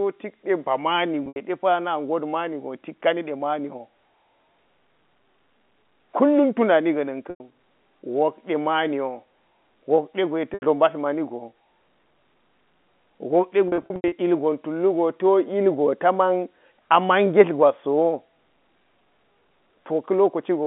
tik de ba maani de pa na, ngot maani go tik ka niɗe mani wu, kullum tunani – ka̱wu wok ɗe maani wo, wokde gwe ta dlo mbatl mani wui wokde gwe de pa ilgon tulhu to ilgo taman aman ngetl gwas so wo. To ka̱ lokaci go